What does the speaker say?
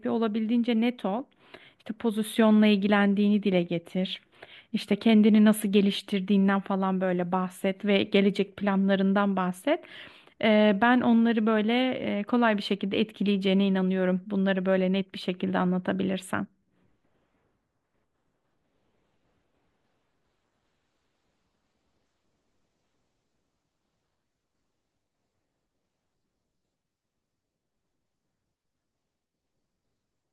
olabildiğince net ol. İşte pozisyonla ilgilendiğini dile getir. İşte kendini nasıl geliştirdiğinden falan böyle bahset ve gelecek planlarından bahset. Ee, ben onları böyle e, kolay bir şekilde etkileyeceğine inanıyorum. Bunları böyle net bir şekilde anlatabilirsen.